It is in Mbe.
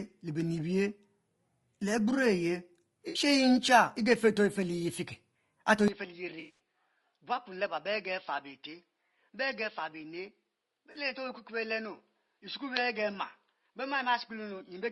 biue biye le agburo aye shey ayi ncha egefe are fele irike are ifele ye rike buukuen le ba bega fa bite beh ga bine bari kpe are ki belenu sekue bege ma bema esukue nyin bege